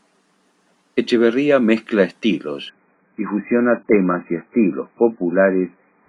Echeverría mezcla estilos, y fusiona temas y estilos populares